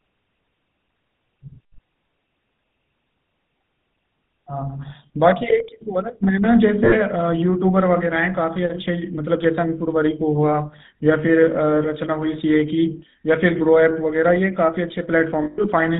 हाँ बाकी एक चीज और है मैं ना जैसे यूट्यूबर वगैरह हैं काफी अच्छे मतलब जैसे अंकुर वरीको हुआ या फिर अ, रचना हुई सीए की या फिर ग्रो ऐप वगैरह ये काफी अच्छे प्लेटफॉर्म हैं जो